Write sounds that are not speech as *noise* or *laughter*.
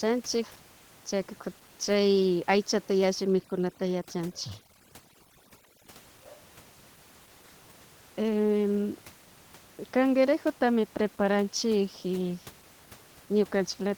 yachanchik chayka *hesitation* chay aichata yalli mikunata yachanchik *hesitation* cangerejotami preparanchik *hesitation* ñukanchik